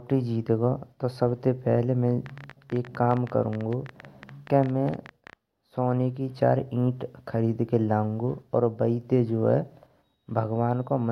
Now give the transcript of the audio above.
लॉटरी जीतगो तो सबते पहल मैं एक काम करणगो, के में सोने की चार ईंट खरीद के ल्याओँगो। और बैठे जो है भगवान को